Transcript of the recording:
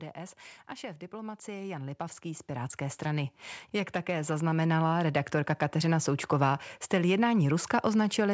ODS a šéf diplomacie Jan Lipavský z Pirátské strany. Jak také zaznamenala redaktorka Kateřina Součková, styl jednání Ruska označili